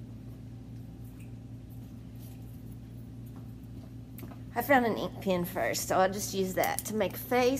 I found an ink pen first, so I'll just use that to make a face